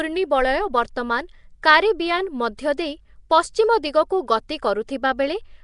ଘୂର୍ଣ୍ଣିବଳୟ ବର୍ତ୍ତମାନ କାରିବିଆନ୍‌ ମଧ୍ୟଦେଇ ପଶ୍ଚିମ ଦିଗକୁ ଗତି କରୁଥିବାବେଳେ